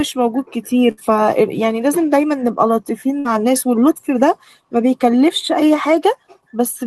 مش موجود كتير ف يعني لازم دايما نبقى لطيفين مع الناس واللطف ده ما بيكلفش اي حاجة بس